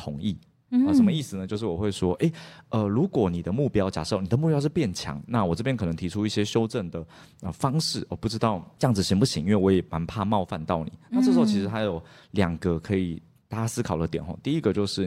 同意啊，什么意思呢？就是我会说，诶，呃，如果你的目标假设你的目标是变强，那我这边可能提出一些修正的啊方式，我不知道这样子行不行，因为我也蛮怕冒犯到你。那这时候其实还有两个可以大家思考的点哦。第一个就是